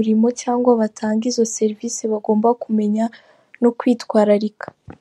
murimo cyangwa batanga izo serivisi bagomba kumenya no kwitwararika.